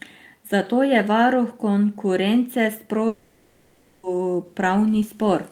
Zato je varuh konkurence sprožil upravni spor.